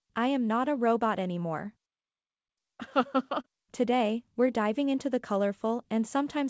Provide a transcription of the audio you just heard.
I am not a robot anymore. Today, we're diving into the colorful and sometimes